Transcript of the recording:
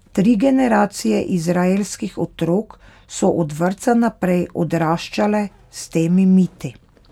Tri generacije izraelskih otrok so od vrtca naprej odraščale s temi miti.